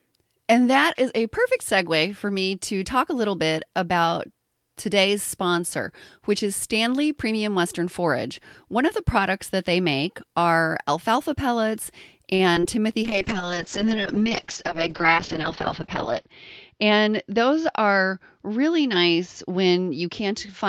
And that is a perfect segue for me to talk a little bit about today's sponsor, which is Standlee Premium Western Forage. One of the products that they make are alfalfa pellets and Timothy hay pellets, and then a mix of a grass and alfalfa pellet. And those are really nice when you can't find